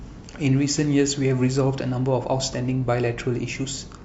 in recent years we have resolved A number of outstanding bilateral issues